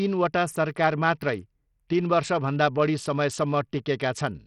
तिनवटा सरकार मात्रै तिन वर्षभन्दा बढी समयसम्म टिकेका छन्।